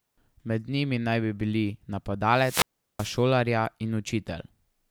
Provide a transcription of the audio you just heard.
Med njimi naj bi bili napadalec, šolarja in učitelj.